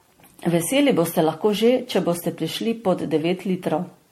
Veseli boste lahko že, če boste prišli pod devet litrov.